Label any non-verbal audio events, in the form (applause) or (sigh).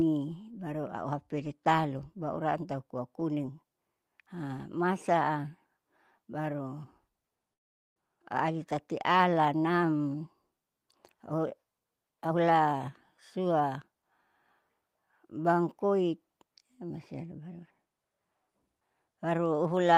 baru hapele talu sian tau kuah kuning (hesitation) masa baru auati tati alanam (hesitation) auhula sua bangkuit namase haruma haruma baru uhula